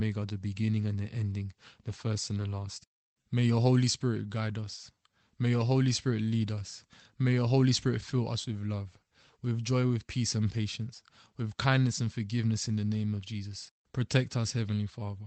Omega, the beginning and the ending, the first and the last. May your Holy Spirit guide us. May your Holy Spirit lead us. May your Holy Spirit fill us with love, with joy, with peace and patience, with kindness and forgiveness in the name of Jesus. Protect us, Heavenly Father.